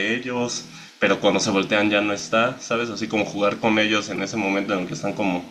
de ellos, pero cuando se voltean ya no está, ¿sabes? Así como jugar con ellos en ese momento en el que están como